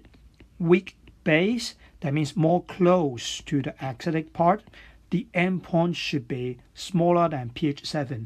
weak base, that means more close to the acidic part. The endpoint should be smaller than pH 7.